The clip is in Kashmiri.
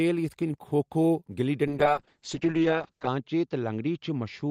کھِیل یِتھ کٔنۍ کھو کھو، گلی ڈنڈا، سیٹولیا، کانچے تہٕ لنگڑی چھِ مشہوٗر